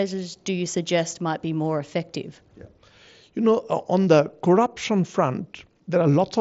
measures do you suggest might be more effective? Yeah. You know, uh, on the corruption front, there are lots